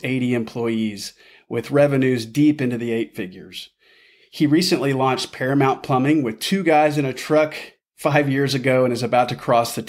80 employees with revenues deep into the eight figures. He recently launched Paramount Plumbing with two guys in a truck five years ago and is about to cross the